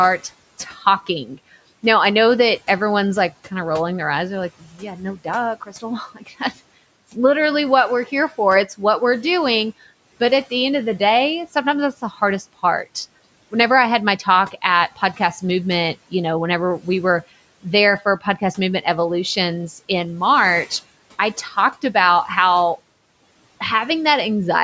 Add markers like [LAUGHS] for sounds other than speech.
start talking. Now, I know that everyone's like kind of rolling their eyes. They're like, yeah, no duh, Crystal. [LAUGHS] like that's, that's literally what we're here for. It's what we're doing. But at the end of the day, sometimes that's the hardest part. Whenever I had my talk at Podcast Movement, you know, whenever we were there for Podcast Movement Evolutions in March, I talked about how having that anxiety